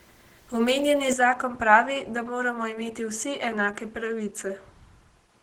Omenjeni zakon pravi, da moramo imeti vsi enake pravice.